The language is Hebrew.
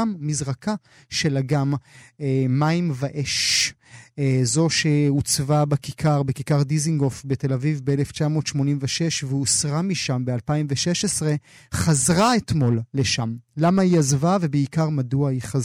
מזרקה של אגם, uh, מים ואש. אה, זו שהוצבה בכיכר, בכיכר דיזינגוף בתל אביב ב-1986 והוסרה משם ב-2016, חזרה אתמול לשם. למה היא עזבה ובעיקר מדוע היא